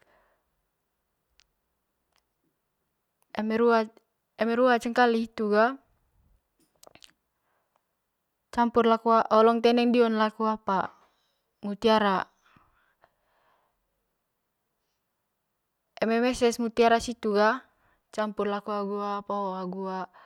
eme rua eme rua cengkali hitu ga campur laku a olo teneng dion laku a apa mutiara eme meses mutiara situ ga campur laku appa ho agu.